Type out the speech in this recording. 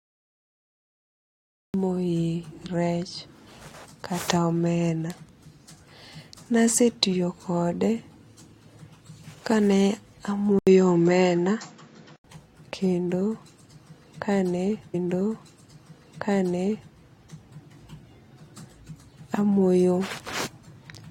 mimoye rech kata omena. Nasetiyo kode kane amoyo omena kendo kane amoyo